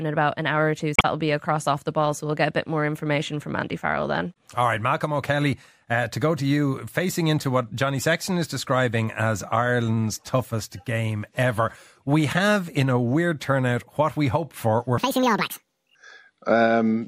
in about an hour or two. that'll be across off the ball. So, we'll get a bit more information from Andy Farrell then. All right, Malcolm O'Kelly, uh, to go to you, facing into what Johnny Sexton is describing as Ireland's toughest game ever. We have, in a weird turnout, what we hoped for. We're facing the All Blacks. Um,